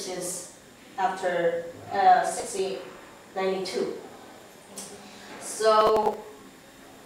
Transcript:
since after uh, 60, 92. So,